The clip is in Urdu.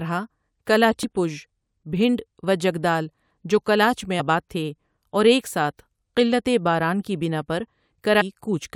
طرح کلاچی پُژ، بھنڈ و جدگال جو کلاچ میں آباد تھے اور ایک ساتھ قلّتِ باران کی بنا پر کراچی کوچ